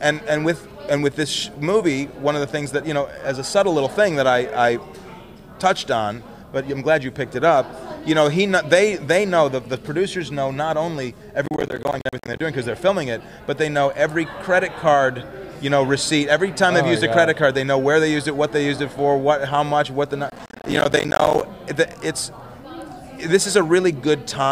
and and with and with this movie, one of the things that you know, as a subtle little thing that I, I touched on, but I'm glad you picked it up you know, he they they know the, the producers know not only everywhere they're going and everything they're doing because they're filming it, but they know every credit card you know receipt every time they've oh, used a credit card they know where they used it what they used it for what how much what the you know they know that it's this is a really good time